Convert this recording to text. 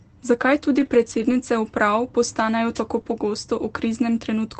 Zakaj tudi predsednice uprav postanejo tako pogosto v kriznem trenutku